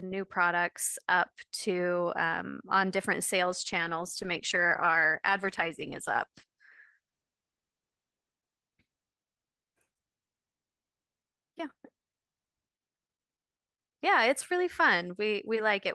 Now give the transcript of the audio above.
and new products up to um, on different sales channels to make sure our advertising is up. Yeah, it's really fun. We we like it.